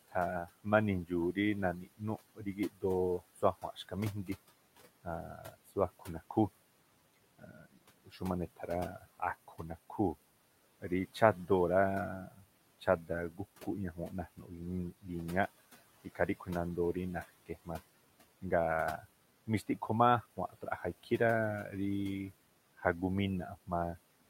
ma̱tha̱ jma̱a nindxu̱u̱ rí naꞌniiꞌnúúꞌ rí gíꞌdoo tsú a̱juanꞌ xkamíjndi a̱a̱nꞌ tsú akhu̱ nakhúú, xúmá ne̱tha̱ rá, akhu̱ nakhúu̱, rí chádoo̱ rá, cháda gúꞌkúꞌ ñajuunꞌ najnu̱ gi̱n- gi̱ŋááꞌ- ikhaa ríꞌkhui̱ nandoo rí na̱ke̱ jma̱a, ngaa̱ mixtiꞌkhu̱ má a̱jua̱nꞌ rí traꞌja ikhí ráá ríí jagu̱mina̱ꞌ jma̱a.